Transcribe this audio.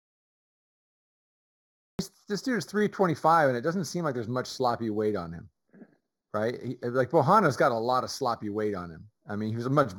he's this dude is 325 and it doesn't seem like there's much sloppy weight on him. Right. He, like Bohanna's got a lot of sloppy weight on him. I mean, he was a much